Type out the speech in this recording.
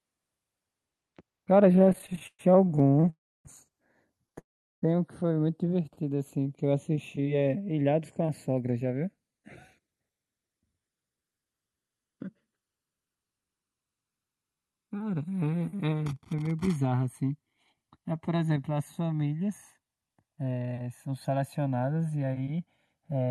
Cara, já assisti alguns. Tem um que foi muito divertido, assim, que eu assisti é Ilhados com a Sogra, já viu? Cara, é, é, é meio bizarro, assim. É, por exemplo, as famílias. eh, são selecionadas e aí,